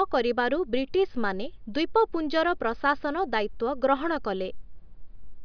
ନକରିବାରୁ ବ୍ରିଟିଶମାନେ ଦ୍ୱୀପପୁଞ୍ଜର ପ୍ରଶାସନ ଦାୟିତ୍ୱ ଗ୍ରହଣ କଲେ ।